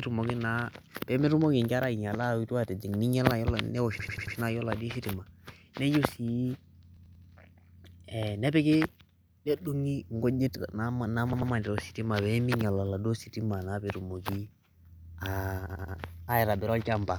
peetumoki naa pemetumoki inkera ainyala aaetu atijing' neinyala newosh naji olatii sitima neyiu sii nepiki nedung'i inkujit naamanita ositima pemeinyal oladuoo sitima peetumoki aitobira olchampa